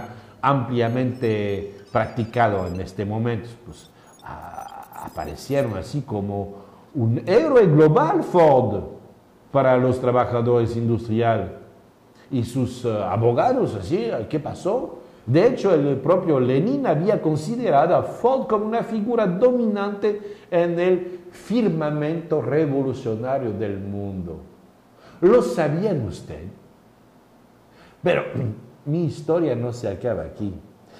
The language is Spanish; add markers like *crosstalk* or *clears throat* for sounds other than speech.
ampliamente practicados en este momento, pues, aparecieron así como un héroe global Ford para los trabajadores industriales y sus eh, abogados, así, ¿qué pasó? De hecho, el propio Lenin había considerado a Ford como una figura dominante en el firmamento revolucionario del mundo. ¿Lo sabían usted? Pero *clears throat* mi historia no se acaba aquí